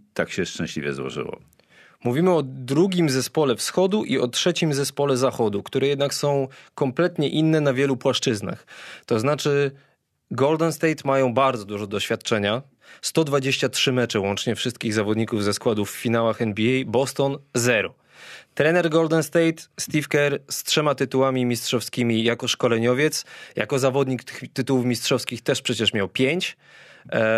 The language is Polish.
tak się szczęśliwie złożyło. Mówimy o drugim zespole wschodu i o trzecim zespole zachodu, które jednak są kompletnie inne na wielu płaszczyznach. To znaczy, Golden State mają bardzo dużo doświadczenia. 123 mecze łącznie wszystkich zawodników ze składów w finałach NBA, Boston 0. Trener Golden State Steve Kerr z trzema tytułami mistrzowskimi jako szkoleniowiec. Jako zawodnik tych tytułów mistrzowskich też przecież miał pięć.